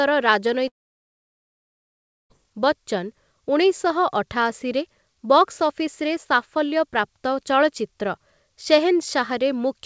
ରାଜନୈତିକ ବଚ୍ଚନ୍‌ ଉଣେଶଶହ ଅଠାଅଶୀ ରେ ବକ୍ସ-ଅଫିସ୍‌ରେ ସାଫଲ୍ୟ ପ୍ରାପ୍ତ ଚଳଚ୍ଚିତ୍ର 'ଶେହେନ୍‌ଶାହ୍‌'ରେ ମୁଖ୍ୟ